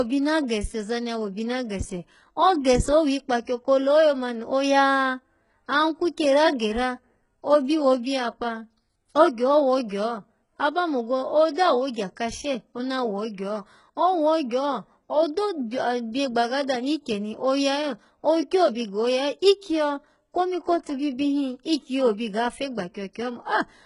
obi na gese, oza ni ya wo obi na gese ogese owikpakyo kole ho mani oya? An kwukye era gera obi wo obi yapa ogya ho wogya ho abamo gwo-odo awogya kasha ona wogya ho owogya ho, odo-obyegba ga danu ikyeni oya yo, owukyi obyiga oya lo, ikyiyo komi kotu bibi hin, ikyiya obyiga afegba kyokye ho mo ah!